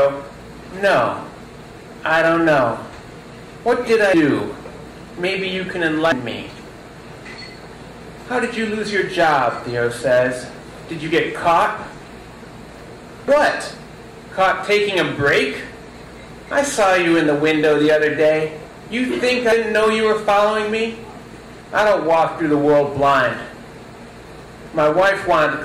No, I don't know. What did I do? Maybe you can enlighten me. How did you lose your job? Theo says. Did you get caught? what? Caught taking a break? I saw you in the window the other day. You think I didn't know you were following me? I don't walk through the world blind. My wife wanted to